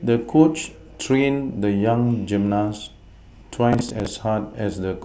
the coach trained the young gymnast twice as hard as the